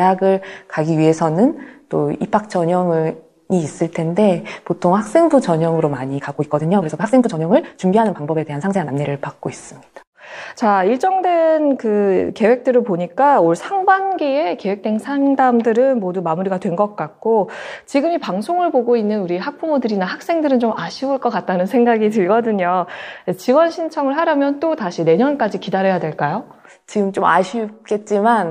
대학을 가기 위해서는 또 입학 전형을 이 있을 텐데 보통 학생부 전형으로 많이 가고 있거든요. 그래서 그 학생부 전형을 준비하는 방법에 대한 상세한 안내를 받고 있습니다. 자, 일정된 그 계획들을 보니까 올 상반기에 계획된 상담들은 모두 마무리가 된 것 같고 지금 이 방송을 보고 있는 우리 학부모들이나 학생들은 좀 아쉬울 것 같다는 생각이 들거든요. 네, 지원 신청을 하려면 또 다시 내년까지 기다려야 될까요? 지금 좀 아쉽겠지만